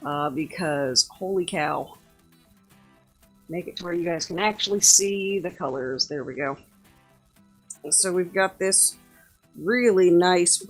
uh, because holy cow. Make it to where you guys can actually see the colors. There we go. So we've got this really nice